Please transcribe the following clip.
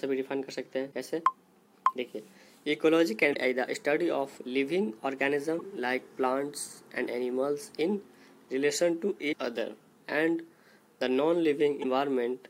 भी डिफाइन कर सकते हैं कैसे देखिए ecology can as the study of living organism like plants and animals in relation to other and the non living environment